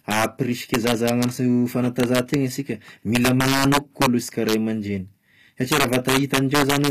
ampirisika zaza agnano s- fantanzahantena asika, mila magnano avao koa aloha isika ray aman-dreny satria raha vao ta- hitandreo zany